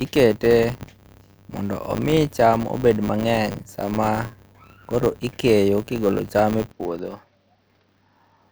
ikete mondo omi cham obed mang'eny sama koro ikeyo kigolo cham e puodho.